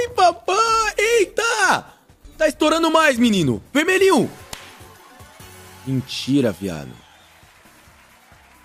papai! Eita! Tá estourando mais, menino. Vermelhinho! Mentira, viado.